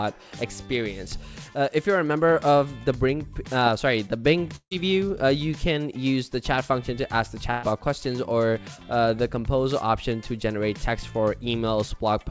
experience. Uh, if you're a member of the Bing, uh, sorry, the Bing preview, uh, you can use the chat function to ask the chatbot questions or uh, the compose option to generate text for emails, blog